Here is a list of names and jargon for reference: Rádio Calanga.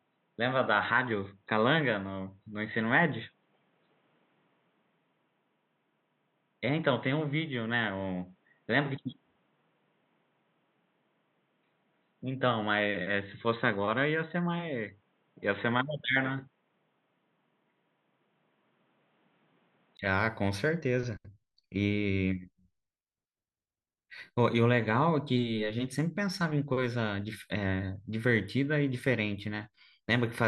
Lembra da Rádio Calanga no, no ensino médio? É, então, tem um vídeo, né? Um... Lembro que. Então, mas é, se fosse agora ia ser mais. Ia ser mais moderno, né? Já, com certeza. E, pô, e o legal é que a gente sempre pensava em coisa dif- é, divertida e diferente, né? Lembra que